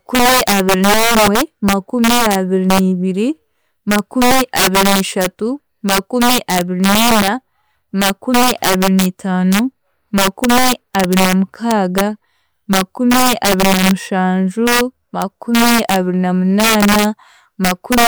makumi abirineemwe, makumi abiriniibiri, makumi abiriniishatu, makumi abiriniina, makumi abiriniitaano, makumi abirinamukaaga, makumi abirinamushanju, makumi abirinamunaana, makumi